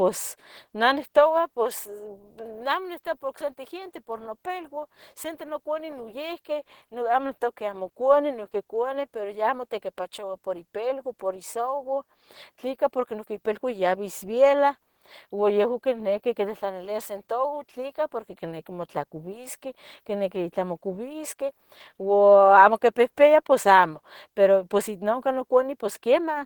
pos neh nictou pos ddd nah amo nictoua por nocsente giente por nopilua, sente noconeu noyihqui, no amo nictoua que amo cuali, noihqui cuali pero yaha motiquipachoua por ipilua por isouau, tleca porque noihqui ipilua yaui isbiela, ua yehua quiniquih quitlatlanilia centauvo tleca porque quiniqui motlacubisqueh, quiniqui itlah mocubisqueh uua amo quipihpiah pos amo, pero pos ino oncah noconeu pos quemah